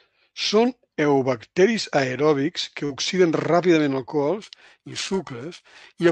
Són eubacteris aeròbics que oxiden ràpidament alcohols i sucres i